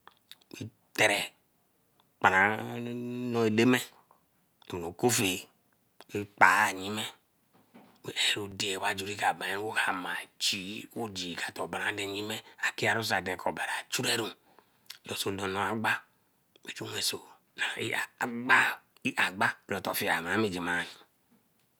kparan anu eleme tunwe okofe e kpae nyime dey wa ajuri ka barun oka mai gee oh gee ka ton braden nyime akearu ko obari achuriru loso nora agba injuwenso agba iagba fiara mi jimah.